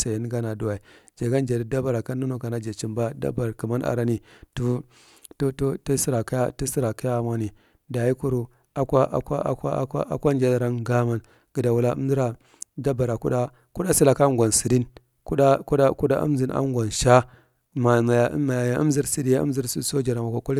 sain gan aduwa. Jagan jada dabbara kamdu nukana jacimban dabbar kaman arani to, to to, tasara ka, tasara kayamwani. Dayi kuru akwa, akwa, akwa, akwa, akwa jadaranggaman, gada wula amdala dabbara kuɗa, kuɗa salaka angwa sadan, kuɗa, kuɗa, kuɗa, kuɗa amzan angwa n sha. Ma, mayayyi, mayaya amzar sadye amza sadso jadamwa kokoli